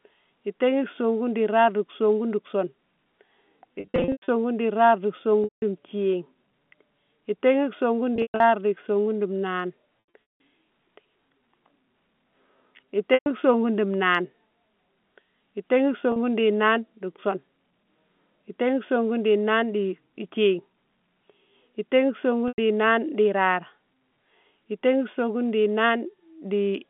itaghi sogoune di rare di sogoune di soune, itaghi sogoune di rare di sogoune di thine, itaghi sogoune di rare di sogoune di nane, itaghi sogoune di nane. Itaghi sogoune di nane di soune, itaghi sogoune di nane di thine, itaghi sogoune di nane di rare, itaghi sogoune di nane di